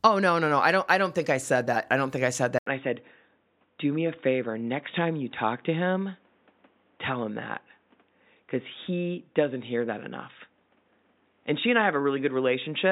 "Oh no, no, no. I don't I don't think I said that. I don't think I said that." And I said, "Do me a favor. Next time you talk to him, tell him that." Cuz he doesn't hear that enough. And she and I have a really good relationship.